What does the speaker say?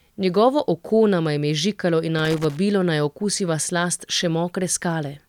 Njegovo oko nama je mežikalo in naju vabilo, naj okusiva slast še mokre skale.